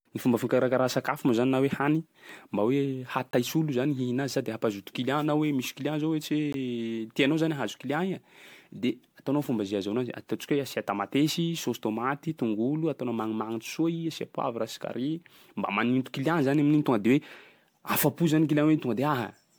Ny fomba fikarakarà sakafo moa zany na hany mba hoe hahataitsy olo zany hihina azy sady hampazoto client anao hoe misy client zao ohatsy hoe tianao zany hahazo client iha, de ataonao fomba zay ahazoana azy. De ataontsika hoe asia tamatesy, saosy tômaty, tongolo, ataonao magnimagnitsy soa i, asia poivre, asia carry. mba maninto client zany amin'igny tonga de hoe afa-po zany client hoe tonga de: aha!